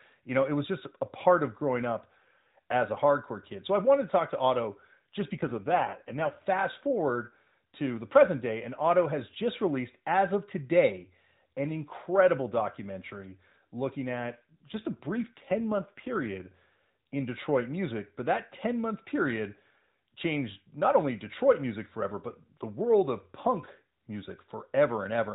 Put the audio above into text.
you know it was just a part of growing up as a hardcore kid so i have wanted to talk to otto just because of that and now fast forward to the present day and otto has just released as of today an incredible documentary looking at just a brief 10 month period in detroit music but that 10 month period changed not only Detroit music forever, but the world of punk music forever and ever.